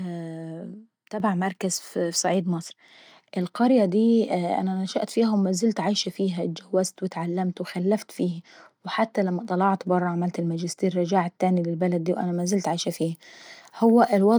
تبع مركز في صعيد مصر. القرية داي انا ما زلت عايشة فيها اتعلمت واتجوزت وخلفت فيهي. حتى لما طلعت برة عملت الماجستير رجعت تاني وعشت فيهي. والوضع